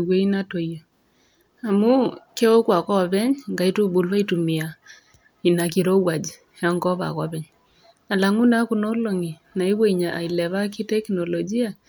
tewueji natoyio. Amu keoku ake oopeny inkaitubulu aitumia Ina kirouwaj enkop ake openy, alangu naa Kuna olong'i naewuo ailepaa teknologia